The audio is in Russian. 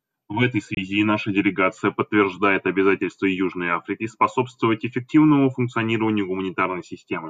В этой связи наша делегация подтверждает обязательство Южной Африки способствовать эффективному функционированию гуманитарной системы.